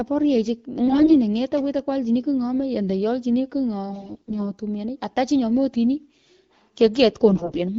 tatukuporyenichu, ng'o nyino wetod ng’etoi kwolchini kigh nyo omoy ando yolchin kigh nyo, nyo tumionoi. Ata chi. nyo mi otini ket ko konu ropyen,